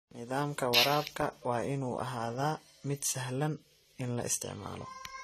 Nidaamka waraabka waa inuu ahaadaa mid sahlan in la isticmaalo.